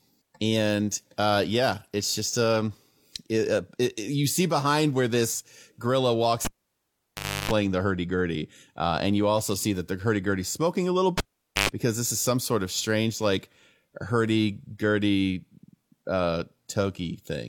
and uh, yeah, it's just um, it, uh, it, you see behind where this gorilla walks playing the hurdy gurdy, uh, and you also see that the hurdy gurdy's smoking a little because this is some sort of strange like hurdy gurdy uh, toki thing.